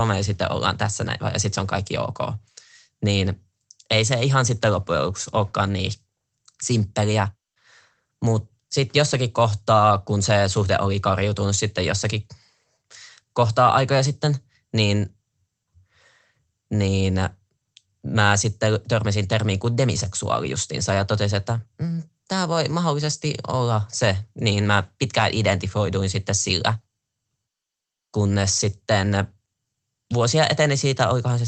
homma ja sitten ollaan tässä näin, ja sitten se on kaikki ok. Niin ei se ihan sitten loppujen lopuksi olekaan niin simppeliä, mutta sitten jossakin kohtaa, kun se suhde oli karjutunut sitten jossakin kohtaa aikoja sitten, niin niin mä sitten törmäsin termiin kuin demiseksuaali justiinsa ja totesin, että mm, tämä voi mahdollisesti olla se, niin mä pitkään identifioiduin sitten sillä, kunnes sitten vuosia eteni siitä, olikohan se